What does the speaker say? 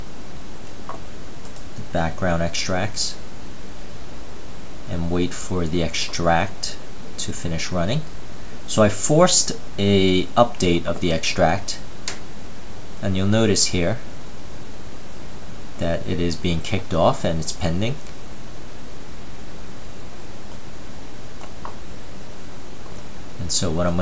Background extracts. And wait for the extract to finish running. So I forced a update of the extract and you'll notice here that it is being kicked off and it's pending So what I'm going